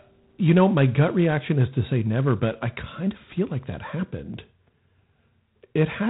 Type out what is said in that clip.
you know, my gut reaction is to say never, but I kind of feel like that happened. It had